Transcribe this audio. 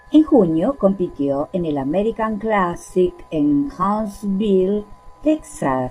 En junio, compitió en el American Classic en Huntsville, Texas.